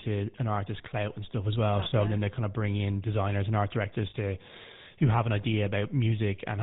into an artist's clout and stuff as well. so yeah. then they kind of bring in designers and art directors to who have an idea about music and